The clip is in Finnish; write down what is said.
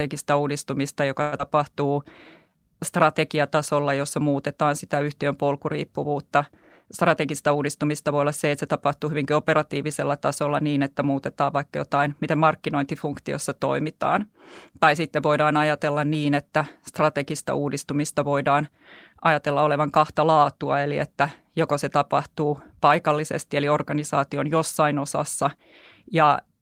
strategista uudistumista, joka tapahtuu strategiatasolla, jossa muutetaan sitä yhtiön polkuriippuvuutta – strategista uudistumista voi olla se, että se tapahtuu hyvinkin operatiivisella tasolla niin, että muutetaan vaikka jotain, miten markkinointifunktiossa toimitaan. Tai sitten voidaan ajatella niin, että strategista uudistumista voidaan ajatella olevan kahta laatua, eli että joko se tapahtuu paikallisesti, eli organisaation jossain osassa, ja